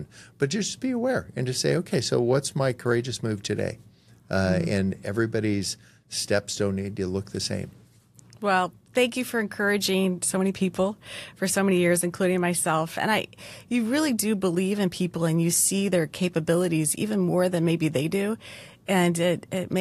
but just be aware and to say, okay, so what's my courageous move today? Uh, mm-hmm. And everybody's steps don't need to look the same. Well, thank you for encouraging so many people for so many years, including myself. And I, you really do believe in people and you see their capabilities even more than maybe they do. And it, it